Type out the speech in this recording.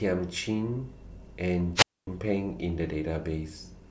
Thiam Chin and Chin Peng in The Database